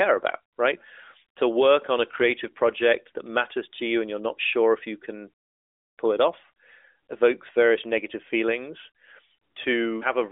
care about, right? To work on a creative project that matters to you and you're not sure if you can pull it off evokes various negative feelings. To have a